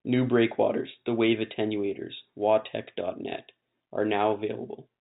New breakwaters, the wave attenuators - wawtech dot net - are now available.